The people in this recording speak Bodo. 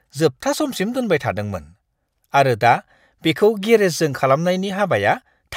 जोबथा समसिम दोनबाय थादोंमोन, आरो दा बेखौ गेरेजजों खालामनायनि हाबाया